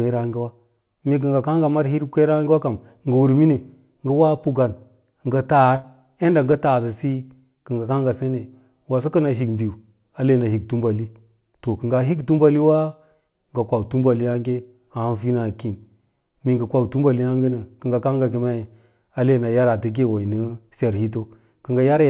kwêêrààge wa, mee kɚ ngɚ kàà ngɚ mar hit kwêêrààgewa kam ngɚ wɚr miniu ngɚwa pukan ngɚtaan yaɗɗa ngɚ taasɚsiyi kɚ ngɚ kàà ngɚ sene waso kɚnɚ hik biu, ale nɚ hik tambali, to kɚ ngaa hik tubahwa ngɚ kwau tubaliyààge ahamfina kiyi mee ngɚ kwaw tubaliyààge nɚ, kɚ ngɚ kàà ngɚ keme ale nɚ yar ate ke wo yi nɚ ser hito, kɚ ngɚ yar